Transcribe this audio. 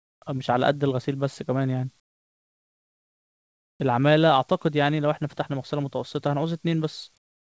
مش على قد الغسيل بس كمان يعني العمالة أعتقد يعني لو احنا فتحنا مغسلة متوسطة هنعوز اتنين بس